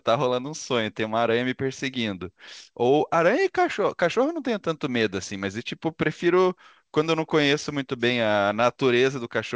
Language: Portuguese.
tá rolando um sonho, tem uma aranha me perseguindo. Ou aranha e cachorro. Cachorro eu não tenho tanto medo assim, mas eu, tipo, prefiro. Quando eu não conheço muito bem a natureza do cachorro,